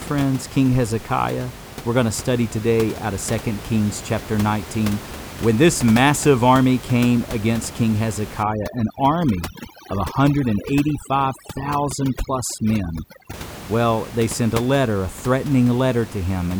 friends? King Hezekiah, we're going to study today out of 2 Kings chapter 19. When this massive army came against King Hezekiah, an army of 185,000 plus men, well, they sent a letter, a threatening letter to him. And